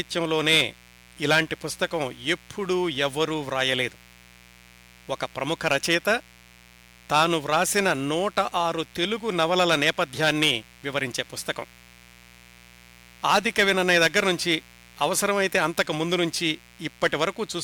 సాహిత్యంలోనే ఇలాంటి పుస్తకం ఎప్పుడూ ఎవ్వరూ వ్రాయలేదు ఒక ప్రముఖ రచయిత తాను వ్రాసిన నూట ఆరు తెలుగు నవలల నేపథ్యాన్ని వివరించే పుస్తకం నన్నయ్య దగ్గర నుంచి అవసరమైతే అంతకు ముందు నుంచి ఇప్పటి వరకు